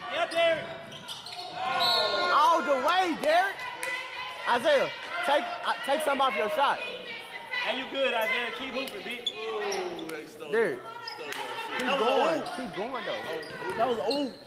Yeah, Derek. All the way, Derek. Isaiah, take uh, take some off your shot. And you good, Isaiah. Keep moving, bitch. Ooh, Derek. keep going. Keep going, though. that was old.